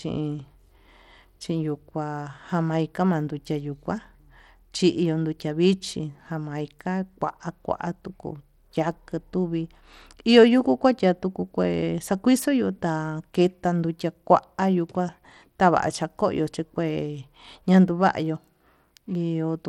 chiyukua jamaica mayuu chiyukua chinyu nuchia vichí, jamaica kua kua tuku ya'a kuvi iha ika yakua kuvi uu kue xakixu yuu ta'a ketan nduchia kua yuu kua tavacha koyo chi kué, ñandun vayuu iho yuu